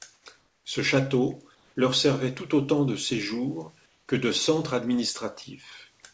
Ce château leur servait tout autant de séjour que de centre administratif.